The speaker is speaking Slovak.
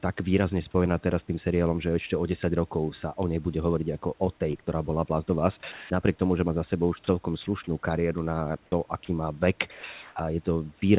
tak výrazne spojená teraz s tým seriálom, že ešte o 10 rokov sa o nej bude hovoriť ako o tej, ktorá bola vlast do vás. Napriek tomu, že má za sebou už celkom slušnú kariéru na to, aký má vek a je to